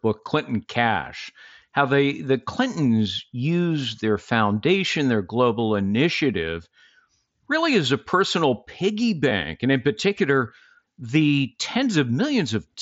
book, Clinton Cash, how they the Clintons used their foundation, their global initiative, really as a personal piggy bank, and in particular, the tens of millions of